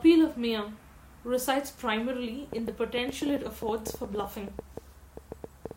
appeal of Mia resides primarily in the potential it affords for bluffing.